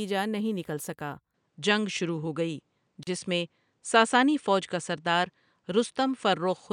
نہیں نکل سکا جنگ شروع ہوگئی جس میں ساسانی فوج کا سرداررستم فرخ